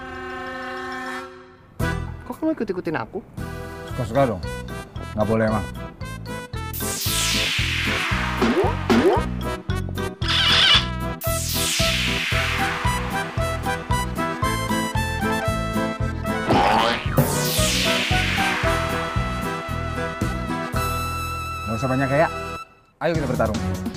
Kok kamu ikut-ikutin aku? Suka-suka dong. Gak boleh emang. usah banyak ya. Ayo kita bertarung.